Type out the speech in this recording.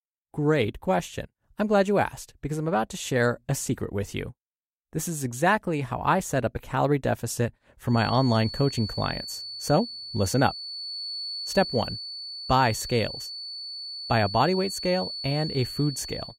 Great question. I'm glad you asked because I'm about to share a secret with you. This is exactly how I set up a calorie deficit for my online coaching clients. So listen up. Step one buy scales. Buy a bodyweight scale and a food scale.